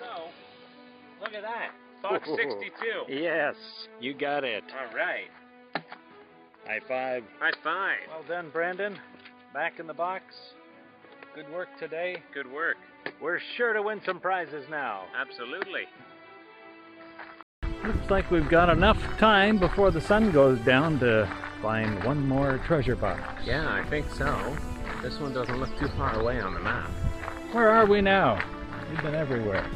so. Look at that. Fox Ooh. 62. Yes, you got it. All right. High five. High five. Well done, Brandon. Back in the box. Good work today. Good work. We're sure to win some prizes now. Absolutely. Looks like we've got enough time before the sun goes down to find one more treasure box. Yeah, I think so. This one doesn't look too far away on the map. Where are we now? We've been everywhere.